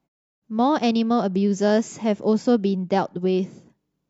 more animal abusers have also been dealt with